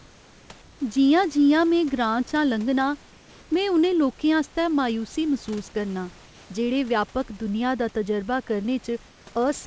जि'यां जि'यां में ग्रांऽ चा लंघनां, में उ'नें लोकें आस्तै मायूसी मसूस करना आं जेह्ड़े व्यापक दुनिया दा तजुर्बे करने च